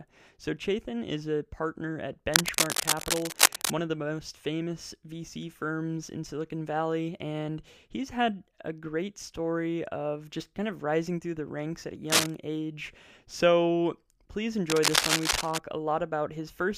So, Chetan is a partner at Benchmark Capital, one of the most famous VC firms in Silicon Valley, and he's had a great story of just kind of rising through the ranks at a young age. So, please enjoy this one. We talk a lot about his first